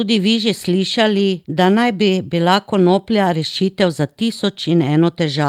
tudi vi že slišali, da naj bi bila konoplja rešitev za tisoč in eno